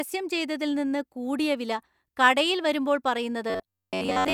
പരസ്യം ചെയ്തതിൽ നിന്ന് കൂടിയ വില കടയില്‍ വരുമ്പോള്‍ പറയുന്നത് മര്യാദയല്ല.